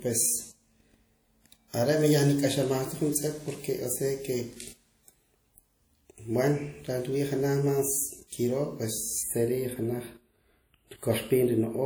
pues are' mah yanik'axamah ta juntz'ip porque osea que bueno reh nriwii' janaj más kiroo pues sería janaj rikorpiim rino'ooj.